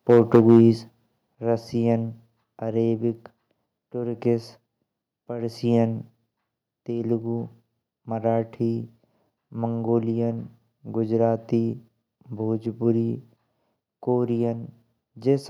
पुर्तगाली, रूसी, अरबी, तुर्की, फारसी, तेलुगु, मराठी, मंगोलियन, गुजराती, भोजपुरी, कोरियन जे